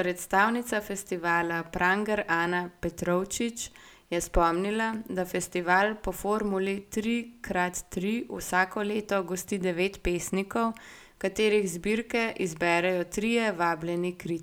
Predstavnica festivala Pranger Ana Petrovčič je spomnila, da festival po formuli tri krat tri vsako leto gosti devet pesnikov, katerih zbirke izberejo trije vabljeni